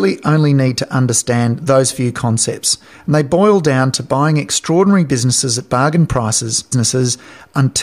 really only need to understand those few concepts. And they boil down to buying extraordinary businesses at bargain prices, businesses until